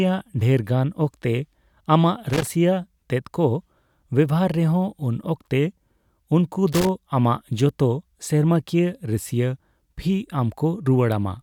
ᱨᱮᱭᱟᱜ ᱰᱷᱮᱨᱜᱟᱱ ᱚᱠᱛᱮ ᱟᱢᱟᱜ ᱨᱟᱹᱥᱭᱟᱹ ᱛᱮᱫ ᱠᱚ ᱵᱮᱣᱦᱟᱨ ᱨᱮᱦᱚᱸ ᱩᱱ ᱚᱠᱛᱮ ᱩᱱᱠᱩ ᱫᱚ ᱟᱢᱟᱜ ᱡᱚᱛᱚ ᱥᱮᱨᱢᱟᱠᱤᱭᱟᱹ ᱨᱟᱹᱥᱭᱟᱹ ᱯᱷᱤ ᱟᱢᱠᱚ ᱨᱩᱭᱟᱹᱲ ᱟᱢᱟ ᱾